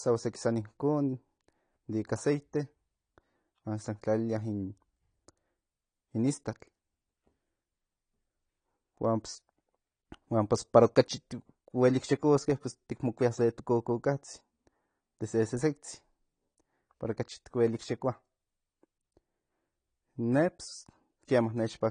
seki san inkon de ika aceite huan se ki tlalilia in istatl huan pues para okachi tic huelik yeskoske ti mokuia se to cococatsin de sesektsin para okachi tic huelik yekoa in ne kiema nech